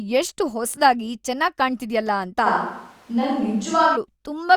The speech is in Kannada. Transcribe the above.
ಎಷ್ಟ್‌ ಹೊಸ್ದಾಗಿ, ಚೆನ್ನಾಗ್‌ ಕಾಣ್ತಿದ್ಯಲ ಅಂತ ನಂಗ್ ನಿಜ್ವಾಗ್ಲೂ‌ ತುಂಬಾ